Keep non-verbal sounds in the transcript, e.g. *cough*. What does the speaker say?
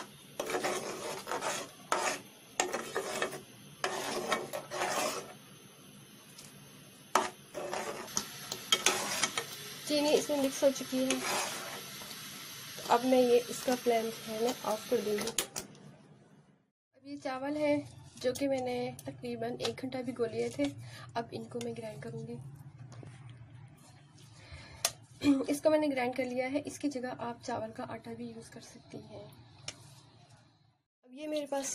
चीनी इसमें मिक्स हो चुकी है तो अब मैं ये इसका फ्लेम जो है मैं ऑफ कर दूंगी अब ये चावल है जो कि मैंने तकरीबन एक घंटा भी लिए थे अब इनको मैं ग्राइंड करूँगी *clears throat* इसको मैंने ग्राइंड कर लिया है इसकी जगह आप चावल का आटा भी यूज़ कर सकती हैं अब ये मेरे पास